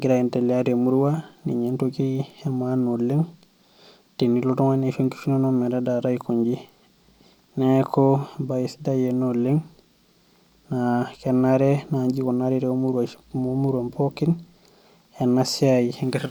nagira aendelea temurua, ninye entoki emaana oleng, tenilo oltung'ani aisho nkishu nonok metadaata aikoji. Neeku ebae sidae ena oleng, naa kenare naji ikunari tomuruan pookin, enasiai